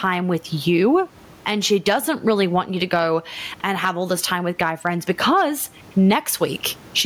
time with you and she doesn't really want you to go and have all this time with guy friends because next week she's